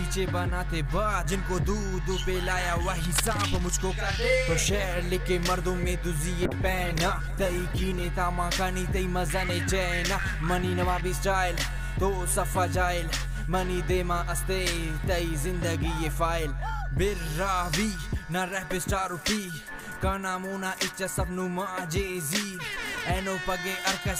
पीछे बनाते बात जिनको दूध पे लाया वही सांप मुझको तो शहर लेके मर्दों में दुजिए पहना तई की ने तामा कानी तई मजा ने चैना मनी नवाबी स्टाइल तो सफा जाइल मनी दे देमा अस्ते तई जिंदगी ये फाइल बिर्रावी न रैप स्टार उठी का नामोना इच्छा सपनू माँ जेजी एनो पगे अर्क